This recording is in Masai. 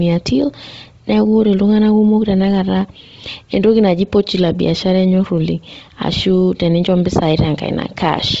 neaku ore ltunganak kumok tanakataka entoki najo pochi la biashara enyor oleng arashu tenincho mpisai tenkaina cash